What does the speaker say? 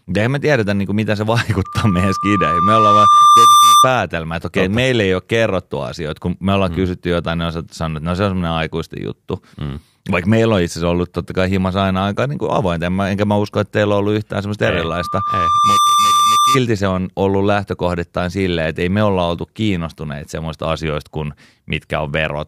Ja me tiedetä, niin kuin, mitä se vaikuttaa meidän skideihin. Me ollaan vaan tehty sellainen päätelmä, että okei, Totta. meille ei ole kerrottu asioita. Kun me ollaan mm. kysytty jotain, niin on sanonut, että no se on semmoinen aikuisten juttu. Mm. Vaikka meillä on itse asiassa ollut totta kai himas aina aika niin kuin avointa, en mä, enkä mä usko, että teillä on ollut yhtään semmoista ei, erilaista, mutta mut, mut silti se on ollut lähtökohdittain silleen, että ei me olla oltu kiinnostuneet semmoista asioista kuin mitkä on verot